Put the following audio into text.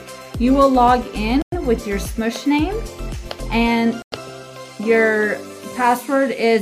You will log in with your Smush name and your password is